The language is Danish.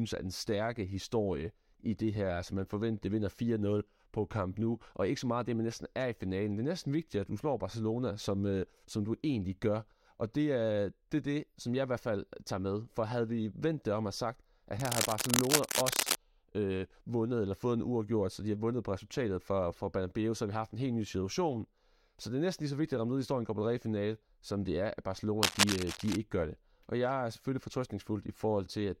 er den stærke historie i det her. Altså man forventer, det vinder 4-0 på Camp Nou, og ikke så meget det, man næsten er i finalen. Det er næsten vigtigt, at du slår Barcelona, som, øh, som du egentlig gør, og det er, det er det, som jeg i hvert fald tager med. For havde vi vendt det om og sagt, at her havde Barcelona også øh, vundet eller fået en uafgjort, så de har vundet på resultatet for, for Bernabeu, så vi har haft en helt ny situation. Så det er næsten lige så vigtigt at ramme ud i historien Copa finale som det er, at Barcelona de, øh, de ikke gør det. Og jeg er selvfølgelig fortrøstningsfuld i forhold til, at